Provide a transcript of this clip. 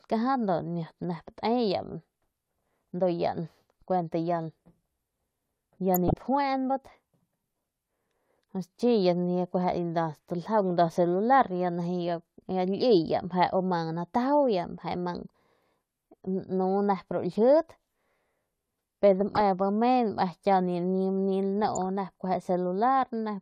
bi ya kuent ya nip juenbat ya chi ya staljaung nda celular u ya mang nataju y ya meje mang nu nep laljit dame bi me kiau ni lanu nep es celular pa nep